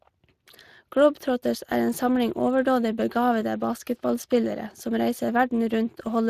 Globetrotters er en samling overdådig begavede basketballspillere som reiser verden rundt og holder